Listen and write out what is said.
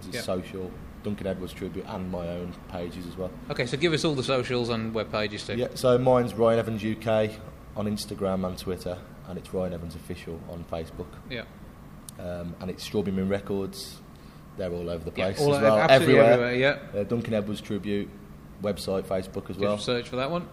social, Duncan Edwards tribute, and my own pages as well. Okay, so give us all the socials and web pages too. Yeah, so mine's Ryan Evans UK on Instagram and Twitter, and it's Ryan Evans Official on Facebook. Yeah. Um, and it's Strawberry Moon Records they're all over the place yeah, as well. everywhere. everywhere. yeah. Uh, Duncan Edwards tribute website, Facebook as Did well. search for that one.